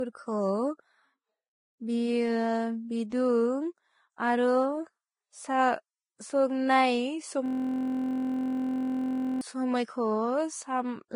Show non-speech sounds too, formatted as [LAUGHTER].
पुर को बि दून्ग् अरो [HESITATION] सोन्ग् नै सोमै सोमै को सम्